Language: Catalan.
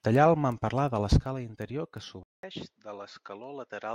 Tallar el mamperlà de l'escala interior que sobreïx de l'escaló lateral